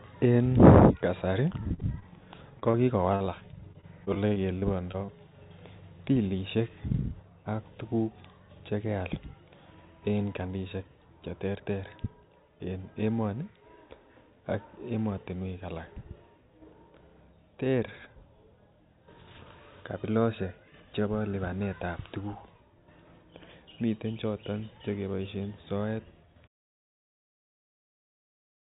En kasari kokikowalak olekelibando pilisiek. Ak tuguk chekeal, en kandiisiek cheterter an emoni ak emotinuek alak. Ter libanosiek chebo libaneetab tuguk miten cheboisien soet ih